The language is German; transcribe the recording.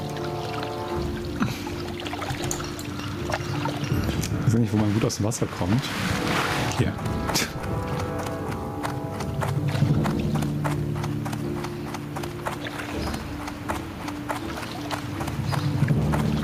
aus dem Wasser kommt. Hier.